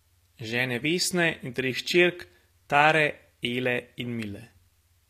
Žene Vesne in treh hčerk, Tare, Ele in Mile.